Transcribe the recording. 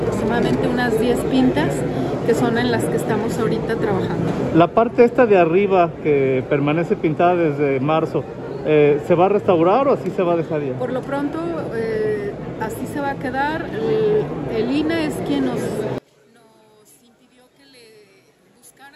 aproximadamente unas 10 pintas que son en las que estamos ahorita trabajando. La parte esta de arriba que permanece pintada desde marzo, eh, ¿se va a restaurar o así se va a dejar bien? Por lo pronto, eh, así se va a quedar. El, el es quien nos que le buscáramos